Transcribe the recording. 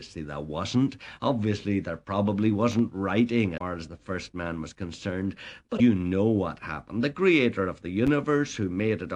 there wasn't. Obviously, there probably wasn't writing far as the first man was concerned. But you know what happened. The creator of the universe who made it